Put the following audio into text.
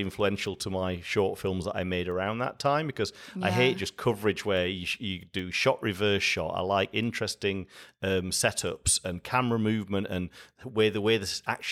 influential to my short films that I made around that time because yeah. I hate just coverage where you, you, do shot reverse shot. I like interesting um, setups and camera movement and where the way this action's